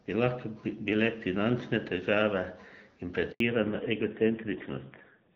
bi lahko bile finančne težave in pretirana egocentričnost.